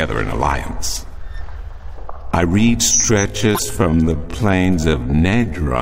together in alliance. Ireed stretches from the plains of Nedra